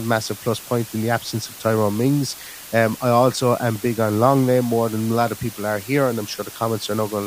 massive plus point in the absence of Tyrone Mings. Um, I also am big on Lenglet more than a lot of people are here, and I'm sure the comments are not going to